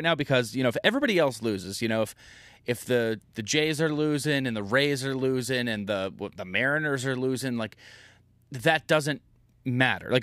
now because you know if everybody else loses, you know if if the the Jays are losing and the Rays are losing and the the Mariners are losing, like that doesn't matter. Like